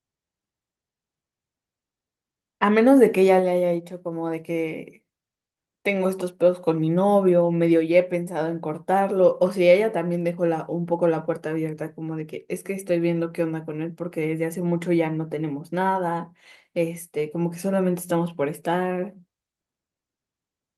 A menos de que ella le haya dicho como de que tengo estos pedos con mi novio, o medio ya he pensado en cortarlo, o si ella también dejó la, un poco la puerta abierta como de que es que estoy viendo qué onda con él porque desde hace mucho ya no tenemos nada, este, como que solamente estamos por estar.